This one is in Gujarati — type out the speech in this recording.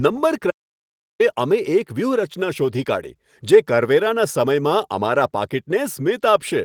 નંબર અમે એક વ્યૂહરચના શોધી કાઢી જે કરવેરાના સમયમાં અમારા પાકીટને સ્મિત આપશે!